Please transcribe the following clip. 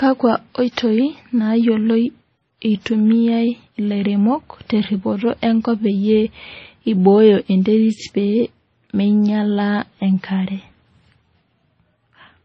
kakwa oitoi nayioloi itumiai ilairemok teripoto enkop peyie eiboyo enterit pemeinyala enkare